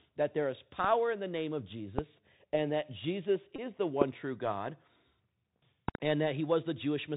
that there is power in the name of Jesus and that Jesus is the one true God and that he was the Jewish